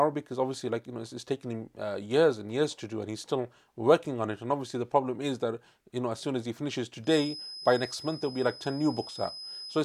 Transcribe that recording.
Arabic is obviously like, you know, it's, it's taken him uh, years and years to do, and he's still working on it. And obviously, the problem is that, you know, as soon as he finishes today, by next month, there'll be like 10 new books out. So it's